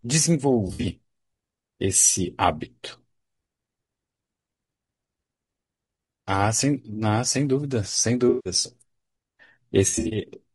desenvolvi esse hábito. Ah, sem, ah, sem dúvidas, sem dúvidas. Esse